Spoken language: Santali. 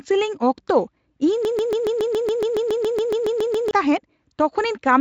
ᱠᱟᱣᱩᱱᱥᱮᱞᱤᱝ ᱚᱠᱛᱚ ᱤᱧ ᱛᱟᱦᱮᱸᱫ ᱛᱚᱠᱷᱚᱱᱤᱧ